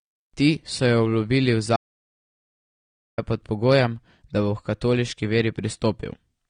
Ti so jo obljubili v zakon le pod pogojem, da bo h katoliški veri pristopil.